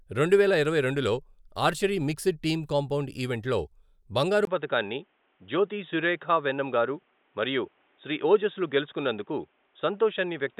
రెండువేల ఇరవై రెండులో archery mixed team compound event లో బంగారు పతకాన్ని జ్యోతి సురేఖవెన్నమ్ గారు మరియు శ్రీ ఓజస్ లు గెలుచుకొన్నందుకు సంతోషాన్ని వ్యక్తం